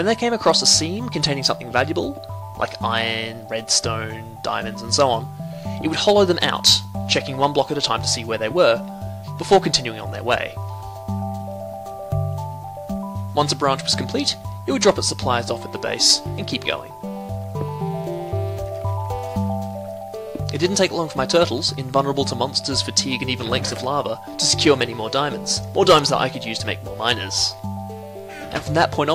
When they came across a seam containing something valuable, like iron, redstone, diamonds, and so on, it would hollow them out, checking one block at a time to see where they were, before continuing on their way. Once a branch was complete, it would drop its supplies off at the base and keep going. It didn't take long for my turtles, invulnerable to monsters, fatigue, and even lakes of lava, to secure many more diamonds, more diamonds that I could use to make more miners and from that point